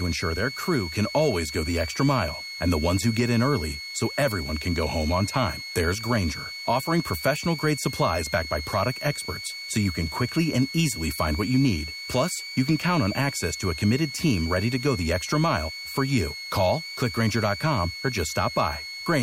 ensure their crew can always go the extra mile, and the ones who get in early so everyone can go home on time, there's Granger, offering professional grade supplies backed by product experts so you can quickly and easily find what you need. Plus, you can count on access to a committed team ready to go the extra mile for you. Call, clickgranger.com, or just stop by.